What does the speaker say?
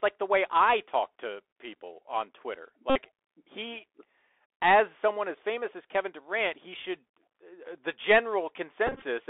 like the way I talk to people on Twitter. Like he, as someone as famous as Kevin Durant, he should. Uh, the general consensus,